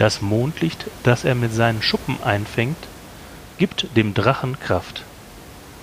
Das Mondlicht, das er mit seinen Schuppen einfängt, gibt dem Drachen Kraft.